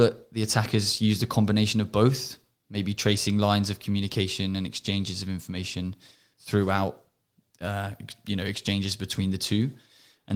that the attackers used a combination of both, maybe tracing lines of communication and exchanges of information throughout, uh, you know, exchanges between the two, and